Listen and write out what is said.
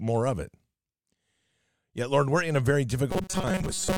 more of it yet lord we're in a very difficult time with so